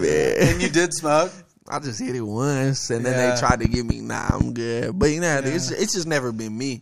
man. And you did smoke? I just hit it once, and then yeah. they tried to give me, nah, I'm good. But you know, yeah. it's it's just never been me.